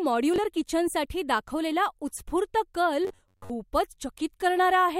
modular किचनसाठी दाखवलेला उत्स्फूर्त कल खूपच चकित करणारा